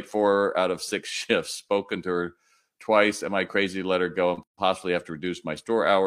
four out of six shifts. Spoken to her twice. Am I crazy to let her go and possibly have to reduce my store hours